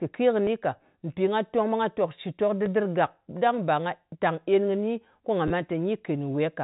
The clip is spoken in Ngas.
kɨ ke kɨni ka. Mpì nga tòng ɓe nga tòkshìtok dɨdɨr gak, ɗang ba nga tàng en kɨni, ko ngà màn tè nyi kèn kɨ we ka.